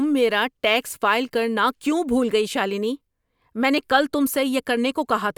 میرا tax file کرنا کیوں بھول گئی، شالنی؟ میں نے کل تم سے یہ کرنے کو کہا تھا۔